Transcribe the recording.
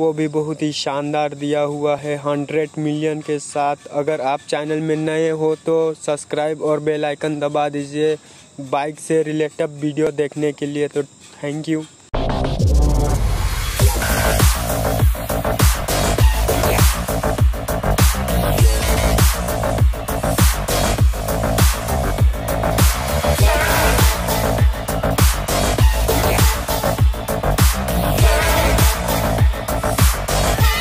वो भी बहुत ही शानदार दिया हुआ है हंड्रेड मिलियन के साथ अगर आप चैनल में नए हो तो सब्सक्राइब और बेलाइकन दबा दीजिए बाइक से रिलेटेड वीडियो देखने के लिए तो थैंक यू